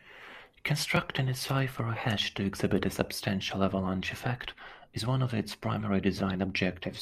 Constructing a cipher or hash to exhibit a substantial avalanche effect is one of its primary design objectives.